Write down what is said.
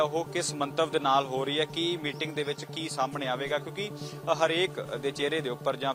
ਉਹ ਕਿਸ ਮੰਤਵ ਦੇ ਨਾਲ ਹੋ ਰਹੀ ਹੈ ਕੀ ਮੀਟਿੰਗ ਦੇ ਵਿੱਚ ਕੀ ਸਾਹਮਣੇ ਆਵੇਗਾ ਕਿਉਂਕਿ ਹਰੇਕ ਦੇ ਚਿਹਰੇ ਦੇ ਉੱਪਰ ਜਾਂ